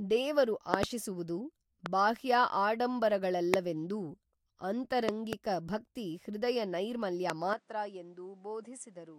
ದೇವರು ಆಶಿಸುವುದು ಬಾಹ್ಯಾ ಆಡಂಬರಗಳಲ್ಲವೆಂದೂ ಆಂತರಂಗಿಕ ಭಕ್ತಿ ಹೃದಯ ನೈರ್ಮಲ್ಯ ಮಾತ್ರ ಎಂದೂ ಬೋಧಿಸಿದರು